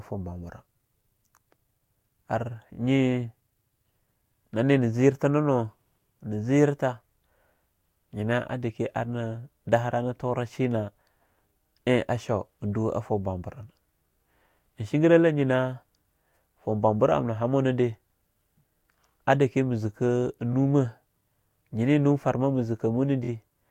fow bwabur'a, ar nye nane nah ze yertha na nu, na ze yertha nyina a dakeh ar nah dahara na turah shina eing a shaw eing nduwa'a foun bwabur ena. Eing shingeralah yina foun bwabur amnah haminah dah, a dake ma zikah numah, nyine num farma ma zekamu nade,